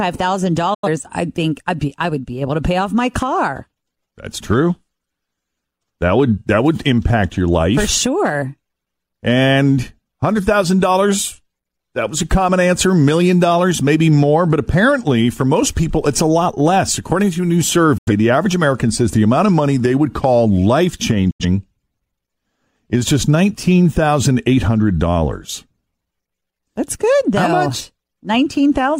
five thousand dollars, I think I'd be I would be able to pay off my car. That's true. That would that would impact your life for sure. And hundred thousand dollars that was a common answer, million dollars, maybe more, but apparently for most people it's a lot less. According to a new survey, the average American says the amount of money they would call life changing is just $19,800. That's good though. How much? 19,000.